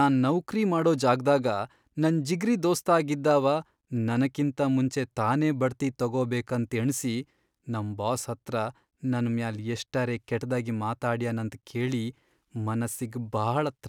ನಾನ್ ನೌಕ್ರಿ ಮಾಡೋ ಜಾಗ್ದಾಗ ನನ್ ಜಿಗ್ರೀ ದೋಸ್ತಾಗಿದ್ದಾವ ನನಕಿಂತ ಮುಂಚೆ ತಾನೇ ಬಡ್ತಿ ತಕೋಬೇಕಂತ್ ಎಣ್ಸಿ ನಮ್ ಬಾಸ್ ಹತ್ರ ನನ ಮ್ಯಾಲ್ ಎಷ್ಟರೆ ಕೆಟ್ದಾಗ್ ಮಾತಾಡ್ಯಾನಂತ್ ಕೇಳಿ ಮನ್ಸಿಗ್ ಭಾಳ